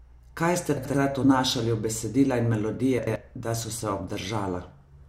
Kaj ste takrat vnašali v besedila in melodije, da so se obdržala?